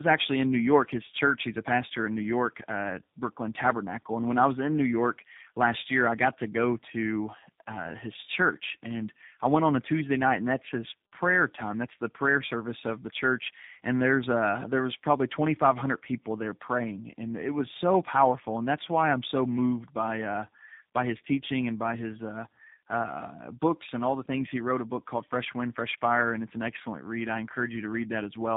actually in New York, his church, he's a pastor in New York, uh, Brooklyn Tabernacle, and when I was in New York last year, I got to go to uh, his church. And I went on a Tuesday night, and that's his prayer time. That's the prayer service of the church. And there's a uh, there was probably 2,500 people there praying, and it was so powerful. And that's why I'm so moved by uh, by his teaching and by his. Uh, uh, books and all the things he wrote a book called fresh wind fresh fire and it's an excellent read i encourage you to read that as well